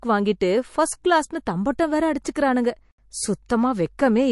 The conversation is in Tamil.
வாங்கிட்டு, ஃபர்ஸ்ட் க்ளாஸ்னு தம்பட்டம் வேற அடிச்சுக்கறானுங்க... சுத்தமா வெக்கமே